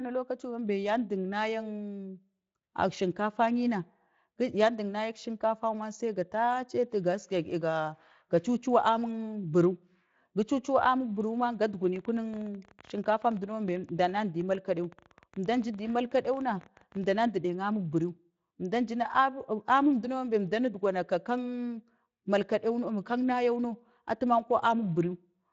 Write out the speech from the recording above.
lokaci bambe yandu nayang aek sinkafangnyi na yan duk na yan sinkafangng na, see ga race tu, gasge, ga ga cucuwak amin buru, buru gu cucuwu amik buru, kadguni kunik ann sinkafan duno beng əmdandi malkadewu əmdan ji di malkadewuna, əmdan du dek aminik biriu, aminun duno be əmdannutgunaga kang malkadau no, kak nayau no atu manko amik biriw